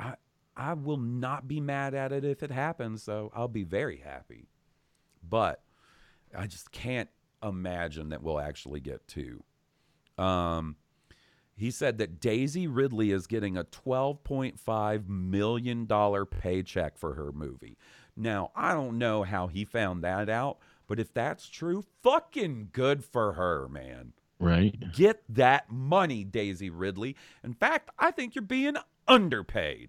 I I will not be mad at it if it happens, So I'll be very happy. But I just can't imagine that we'll actually get two. Um, he said that Daisy Ridley is getting a $12.5 million paycheck for her movie. Now, I don't know how he found that out, but if that's true, fucking good for her, man. Right. Get that money, Daisy Ridley. In fact, I think you're being underpaid.